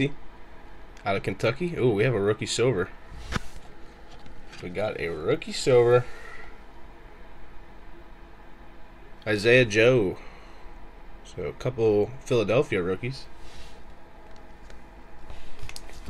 out of Kentucky. Oh, we have a rookie silver. We got a rookie silver. Isaiah Joe. So a couple Philadelphia rookies.